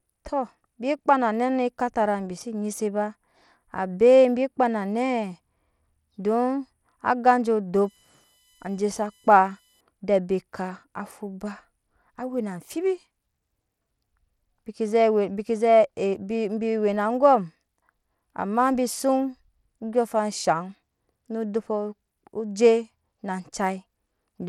to bi kpa na nɛ ne ekatarai bise nyi se abai bi kpa na nɛ don aga jo odop je sa hpaede abai ka afuba awe na amfibi bike zɛ we bike zɛ bi we na angomamma bi sun ondyɔɔŋafan shaŋ odopɔ oje na jai